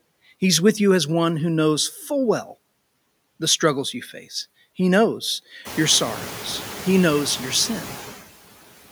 He's with you as one who knows full well the struggles you face. He knows your sorrows. He knows your sin.